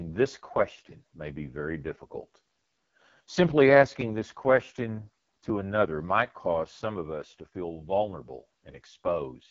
this question may be very difficult. Simply asking this question to another might cause some of us to feel vulnerable and exposed.